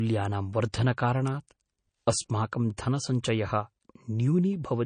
वर्धनकारणात् अस्माकं धनसञ्चयः न्यूनीभवति